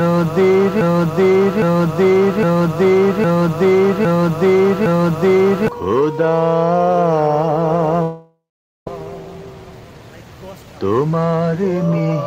খোদা তোমার